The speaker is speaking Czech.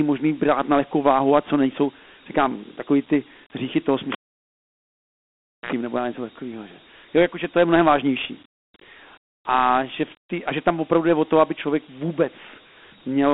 možný brát na lehkou váhu a co nejsou, říkám, takový ty hříchy toho smyslu, nebo já něco takového. Že? Jo, jakože to je mnohem vážnější. A že, v ty, a že tam opravdu je o to, aby člověk vůbec měl